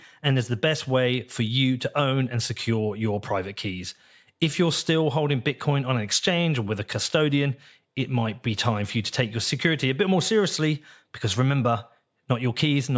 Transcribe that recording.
and is the best way for you to own and secure your private keys. If you're still holding Bitcoin on an exchange or with a custodian, it might be time for you to take your security a bit more seriously because remember, not your keys, not